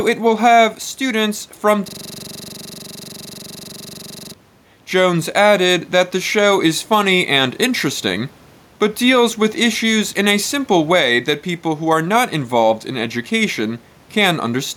it will have students from Jones added that the show is funny and interesting, but deals with issues in a simple way that people who are not involved in education can